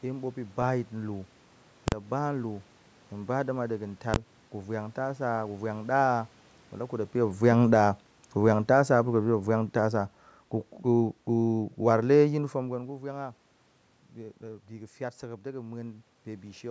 de ɓop ba yit lu, la ba lu, hen ba ɗem a ɗe ga̱n tal gu vwan tasa a, gu vwan ɗa̱ a, muop la kut muop yi muop vwan a, gu vwan tasa a, muop kut muop ni muop vwan tasa, gu gu gu war le yinform gwen gu vwan ha bi bi ga̱ ga̱ fyat sek muop ɗe ga̱n muan ga̱n muan pe bi she